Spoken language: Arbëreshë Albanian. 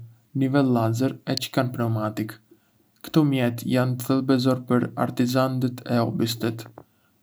nivel lazer, e çekan pneumatik. Ktò mjete jandë thelbësore për artizandët e hobbistët,